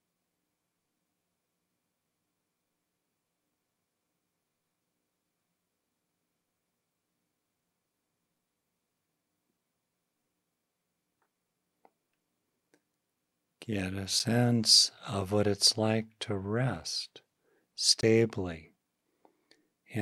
Get a sense of what it's like to rest stably in